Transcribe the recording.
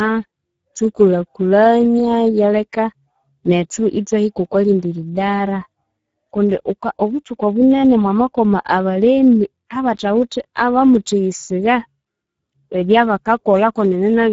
ebyanginathukulakulania ibyaleka nethu ithwahika oko lindi lidara kundi wuka obuthuku obunene mwamakoma abalhemi abathawithe abamuthiyisigha, ebyabakakolha kwenene n'abyo